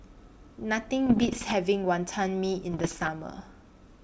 Nothing Beats having Wantan Mee in The Summer